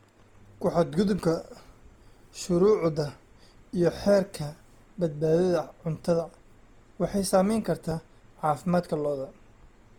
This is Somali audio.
Ku xadgudubka shuruucda iyo xeerarka badbaadada cuntada waxay saamayn kartaa caafimaadka lo'da.